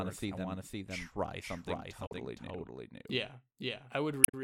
works. I want to see them try something totally new. Yeah. I would